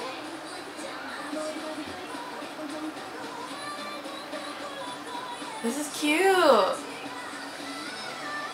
This is cute.